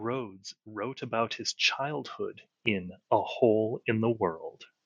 Rhodes wrote about his childhood in "A Hole in the World".